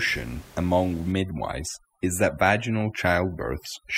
notion among midwifes is that vaginal childbirths